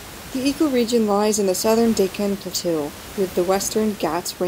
The eco-region lies in the southern Deccan Plateau, within the Western Ghats'